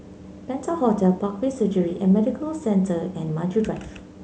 Penta Hotel Parkway Surgery and Medical Centre and Maju Drive